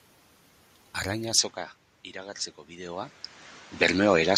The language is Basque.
Arrain Azoka iragartzeko bideoa bermeoeraz